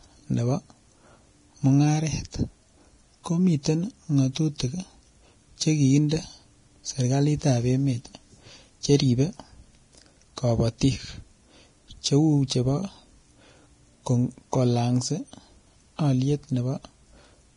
nebo mungaret komiten ngatutik Che kinde serkalit ab emet Che ribe kabatik Cheu chebo kolangsi alyet nebo